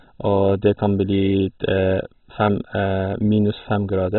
Og det kan bli fem minus fem grader.